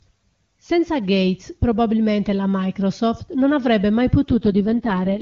Senza Gates probabilmente la Microsoft non avrebbe mai potuto diventare